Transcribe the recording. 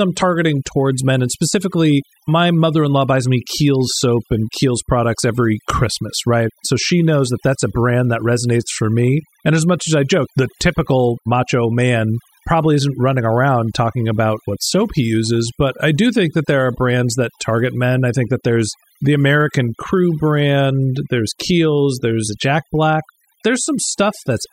some targeting towards men, and specifically, my mother in law buys me Kiehl's soap and Kiehl's products every Christmas, right? So she knows that that's a brand that resonates for me. And as much as I joke, the typical macho man probably isn't running around talking about what soap he uses, but I do think that there are brands that target men. I think that there's the American Crew brand, there's Kiehl's, there's Jack Black. There's some stuff that's